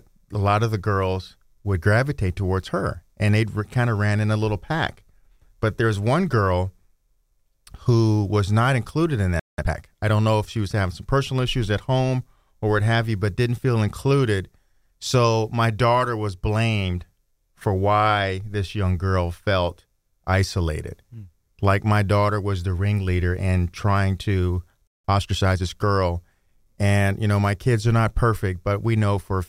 a lot of the girls would gravitate towards her and they would kind of ran in a little pack. But there's one girl who was not included in that pack. I don't know if she was having some personal issues at home or what have you, but didn't feel included so my daughter was blamed for why this young girl felt isolated. Mm. Like my daughter was the ringleader and trying to ostracize this girl. And, you know, my kids are not perfect, but we know for a